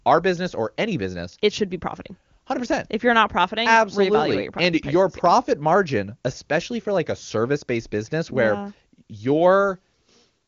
our business or any business, it should be profiting. 100%. If you're not profiting, absolutely. Your and prices, your profit margin, especially for like a service based business where yeah. you're,